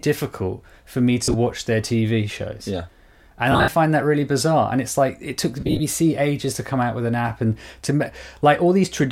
difficult for me to watch their TV shows. Yeah. And I find that really bizarre. And it's like it took the BBC ages to come out with an app, and to like all these